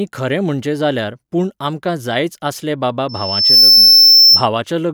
खरें म्हणचें जाल्यार, पूण आमकां जायच आसलें बाबा भावाचें लग्न, भावाच्या